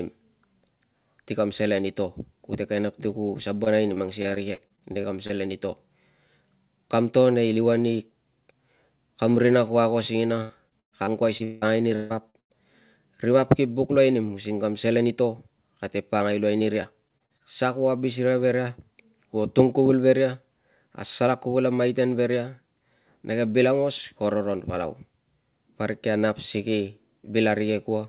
ti kam selen i to. Kute kovek i nap ti ku sabonai ni mang sikei a rikek nei kam selen i to. Kam to nei liuan i kam rina kuo ago singina ka angkuai si pakangai ni ri vap, ri vap ki buk luai nim using kam selen i to kate pakangai luai niria. Sa kuo abis ia ve ria, kuo tung kuvul ve ria, asalak kuvul a maiten ve ria nei ke bil aungos ko roron palau, parik kia nap si ki vil arikek ua